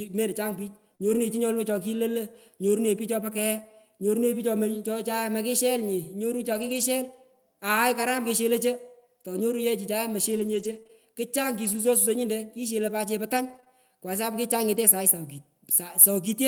melo chang pich nyorahenyi chi nyoluwaoi chokilolo nyorurenyi pich chopo kegha nyorurenyi aai karam kesheloi cho tonyorunyi ye chichae mesteloi nye cho kuchang kisus chosusoi nyinte kisheloi pat chepo tany kwa sapu kichkichanyit ye sokit a sokit